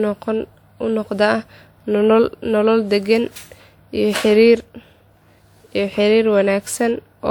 noqda nolol deggan iyo xiriir wanaagsan